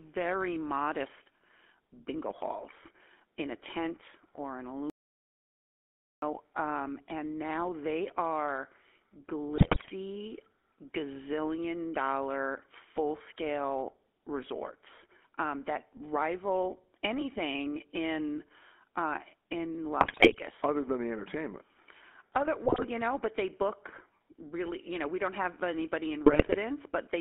very modest bingo halls in a tent or an aluminum know. Um, and now they are glitzy, gazillion dollar, full scale resorts um, that rival anything in uh, in Las Vegas. Other than the entertainment. Other well, you know, but they book really, you know, we don't have anybody in residence, but they